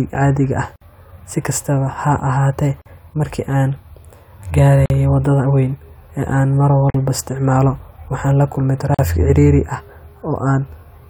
caadiga ah. Si kastaba ha ahaatee, markii aan gaaray wadada weyn ee aan mar walba isticmaalo, waxaan la kulmay taraafik ciriiri ah oo aad